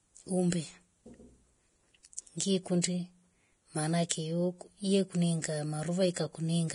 Umbe ngiikundi maana keyoku yekuninga marwa ikakuninga